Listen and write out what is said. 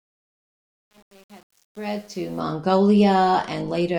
By this time they had spread to Mongolia and, later,